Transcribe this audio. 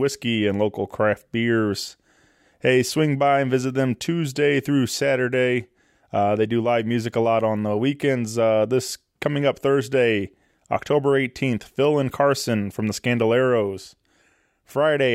whiskey, and local craft beers. Hey, swing by and visit them Tuesday through Saturday. Uh, they do live music a lot on the weekends. Uh, this coming up Thursday, October 18th, Phil and Carson from the Scandaleros. Friday,